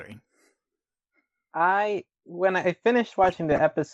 Three? I when I finished watching the episode,